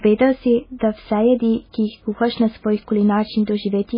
Povedal si, da vse jedi, ki jih kuhaš na svojih kulinaričnih doživetjih,